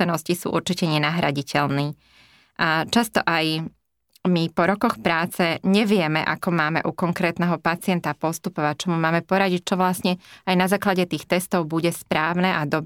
sú určite nenahraditeľný. A často aj my po rokoch práce nevieme, ako máme u konkrétneho pacienta postupovať, čo mu máme poradiť, čo vlastne aj na základe tých testov bude správne a